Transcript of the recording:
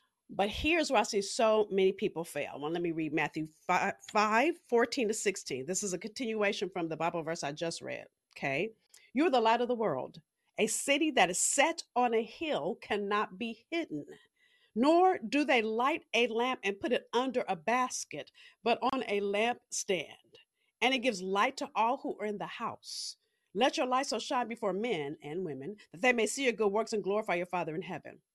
But here's where I see so many people fail. Well, let me read Matthew 5, 5 14 to 16. This is a continuation from the Bible verse I just read. Okay. You're the light of the world. A city that is set on a hill cannot be hidden nor do they light a lamp and put it under a basket, but on a lampstand. And it gives light to all who are in the house. Let your light so shine before men and women that they may see your good works and glorify your Father in heaven.